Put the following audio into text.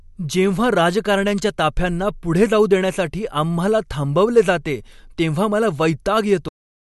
जेव्हा राजकारण्यांच्या ताफ्यांना पुढे जाऊ देण्यासाठी आम्हाला थांबवले जाते तेव्हा मला वैताग येतो.